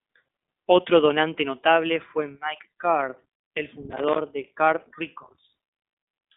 Otro donante notable fue Mike Curb, el fundador de Curb Records.